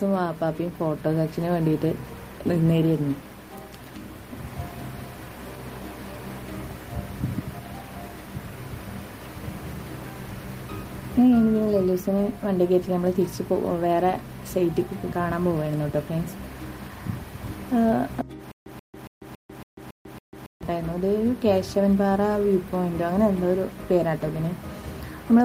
വാപ്പാപ്പയും photo സെക്ഷന് വേണ്ടിയിട്ട് നിന്നേരിയായിരുന്നു ഇങ്ങനെ ലെല്ലൂസിന് വണ്ടി കയറ്റി നമ്മൾ തിരിച്ച് പോ വേറെ സൈറ്റിൽ കാണാൻ പോവുമായിരുന്നു കേട്ടോ ഫ്രണ്ട്സ് എങ്ങോട്ടായിരുന്നു ഇത് ഒരു പാറ വ്യൂ പോയിൻറ്റോ അങ്ങനെ എന്തോ ഒരു പേരാട്ടോ ഇതിന് നമ്മൾ